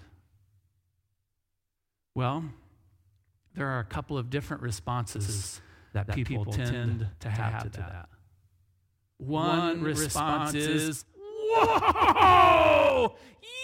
Well, there are a couple of different responses that people tend to have to that. One response is, Whoa!